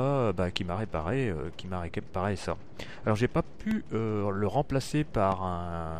m'a bah, qui m'a réparé euh, qui m'a réparé ça. Alors j'ai pas pu euh, le remplacer par un,